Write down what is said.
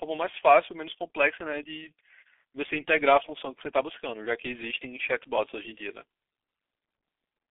forma mais fácil, menos complexa, né, de você integrar a função que você está buscando, já que existem chatbots hoje em dia, né?